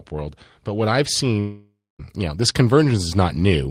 World. But what I've seen, you know, this convergence is not new.